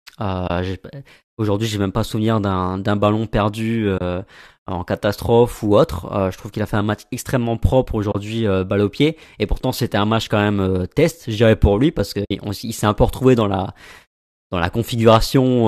Euh, aujourd'hui, Aujourd'hui, n'ai même pas souvenir d'un ballon perdu euh, en catastrophe ou autre. je trouve qu'il a fait un match extrêmement propre aujourd'hui, balle au pied. Et pourtant, c'était un match quand même test, je dirais, pour lui, parce qu'il s'est un peu retrouvé dans la, dans la configuration